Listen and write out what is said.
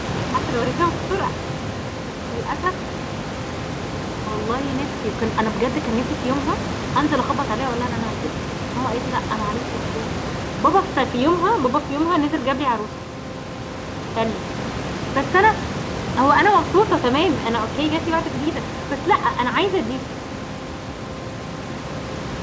انا حتى لو رجلي مكسوره للاسف والله نفسي وكان انا بجد كان نفسي في يومها انزل اخبط عليها اقول لها إن انا عايزاه بس ماما قالت لي لا معلش وخليها كده بابا في س- في يومها بابا في يومها نزل جاب لي عروسه تانية بس انا هو انا مبسوطه تمام انا اوكي جات لي واحده جديده بس لا انا عايزه دي